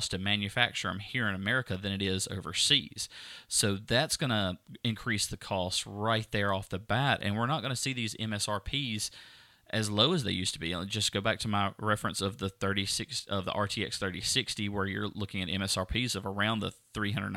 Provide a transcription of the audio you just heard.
to manufacture them here in America than it is overseas. So that's going to increase the cost right there off the bat. And we're not going to see these MSRPs as low as they used to be. I'll just go back to my reference of the 36 of the RTX 3060 where you're looking at MSRPs of around the